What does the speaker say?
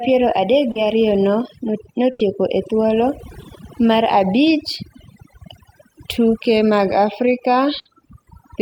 piero adek gi ariyo no notieko e thuolo mar abich at tuke mag Afrika